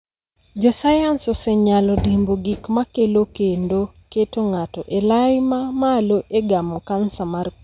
Josayans osenyalo dimbo gik makelo kendo keto ng'ato e lai ma malo e gamo kansa mar